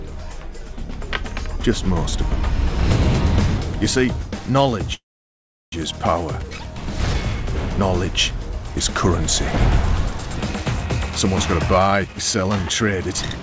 Just most of them. You see, knowledge is power. Knowledge is currency. Someone's got to buy, sell and trade it.